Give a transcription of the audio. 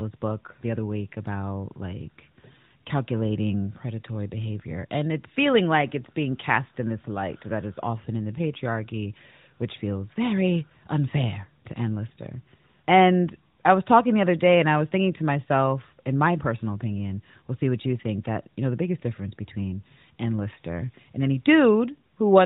book the other week about like calculating predatory behavior. And it's feeling like it's being cast in this light that is often in the patriarchy, which feels very unfair to Ann Lister. And I was talking the other day and I was thinking to myself, in my personal opinion, we'll see what you think, that, you know, the biggest difference between Ann Lister and any dude who wants